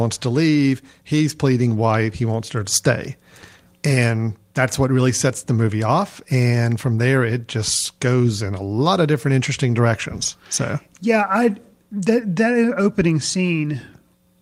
wants to leave. He's pleading why he wants her to stay. And that's what really sets the movie off. And from there, it just goes in a lot of different interesting directions. So, yeah, I that that opening scene